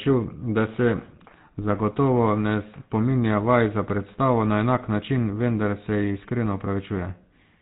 da se zagotovo ne spominja vaj za predstavo na enak način, vendar se ji iskreno opravičuje.